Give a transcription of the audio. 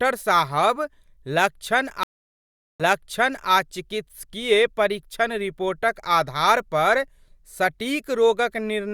साहब, लक्षण आ चिकित्सकीय परीक्षण रिपोर्टक आधार पर सटीक रोग क निर्णय